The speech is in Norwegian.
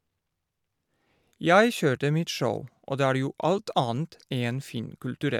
- Jeg kjørte mitt show, og det er jo alt annet enn finkulturelt.